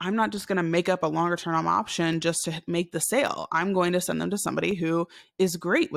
I'm not just going to make up a longer term option just to make the sale. I'm going to send them to somebody who is great with